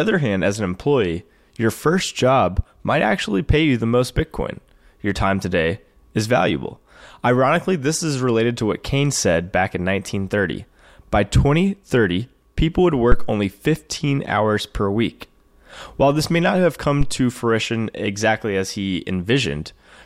other hand, as an employee, your first job might actually pay you the most Bitcoin. Your time today is valuable. Ironically, this is related to what Keynes said back in 1930. By 2030, people would work only 15 hours per week. While this may not have come to fruition exactly as he envisioned,